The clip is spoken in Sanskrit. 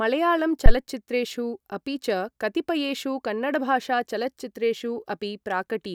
मलयाळं चलच्चित्रेषु अपि च कतिपयेषु कन्नडभाषा चलच्चित्रेषु अपि प्राकटीत्।